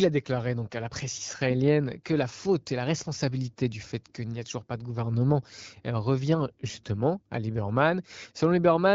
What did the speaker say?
a déclaré donc à la presse israélienne que la faute et la responsabilité du fait qu'il n'y a toujours pas de gouvernement euh, revient justement à Lieberman. Selon Lieberman,